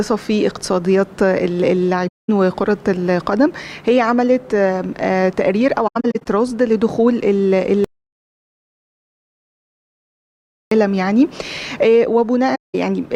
في اقتصاديات اللاعبين وكره القدم هي عملت آه، آه، تقرير او عملت رصد لدخول اللاعبين العالم يعني وبناء يعني